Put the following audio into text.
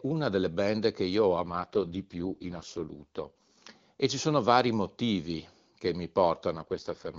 una delle band che io ho amato di più in assoluto e ci sono vari motivi che mi portano a questa